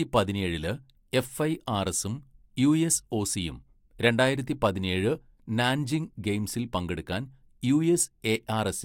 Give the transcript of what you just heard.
പതിനേഴില്, എഫ്ഐആർഎസും യുഎസ്ഒസിയും രണ്ടായിരത്തി പതിനേഴ് നാൻജിങ് ഗെയിംസിൽ പങ്കെടുക്കാൻ യുഎസ്എആർഎസിനെ